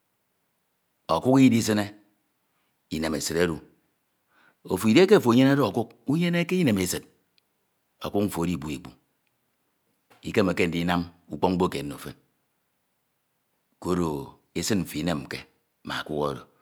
okuk idisine inemesid odu, edieke ojo enyemede ọkuk unyeneke inemesid okuk mfo ọwọro ikpu ikpu ikemeke ndinbi ukpọk inkpo kied nnọ fin, koro esid mfo inonki ma okuk oro,